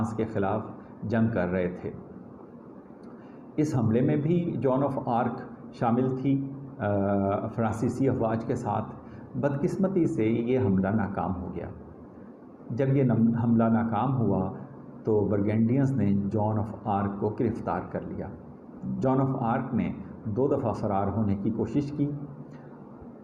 के ख़िलाफ़ जंग कर रहे थे इस हमले में भी जॉन ऑफ आर्क शामिल थी फ्रांसीसी अफवाज के साथ बदकिस्मती से ये हमला नाकाम हो गया जब ये हमला नाकाम हुआ तो बर्गेंडियंस ने जॉन ऑफ आर्क को गिरफ़्तार कर लिया जॉन ऑफ आर्क ने दो दफ़ा फ़रार होने की कोशिश की